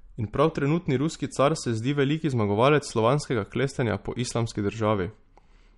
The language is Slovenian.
In prav trenutni ruski Car se zdi veliki zmagovalec slovanskega klestenja po Islamski državi.